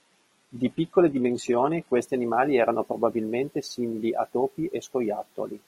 Di piccole dimensioni, questi animali erano probabilmente simili a topi e scoiattoli.